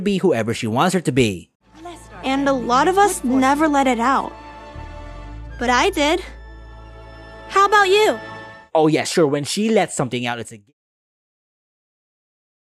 be whoever she wants her to be. And a lot of us never let it out. But I did. How about you? oh yeah, sure, when she lets something out, it's a gift, but when I let something out, it's a police report.